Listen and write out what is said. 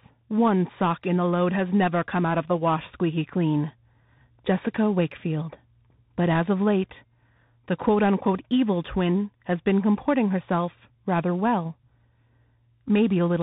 One sock in the load has never come out of the wash squeaky clean Jessica Wakefield. But as of late, the quote unquote evil twin has been comporting herself rather well. Maybe a little